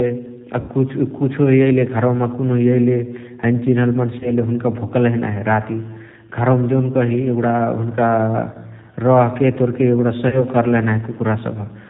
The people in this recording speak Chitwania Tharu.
अ कुछो एइले घरवमा कुनुहु एइले हैन चिनहल मन्से एइले हुनुका भोकलही नाही राती । घरवमा देउनकही एगुणा हुन्का रहके तोरके एगुणा सहयोग करलही नाही कुकुरा सबह